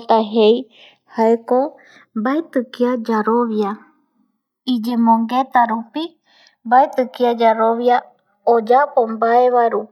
jei jaeko mbaetɨ kia yarovia iyemongueta rupi mbaetɨ kia yarovia oyapo mbaeva rupi